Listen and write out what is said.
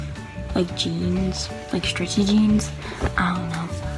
like jeans, like stretchy jeans. I don't know.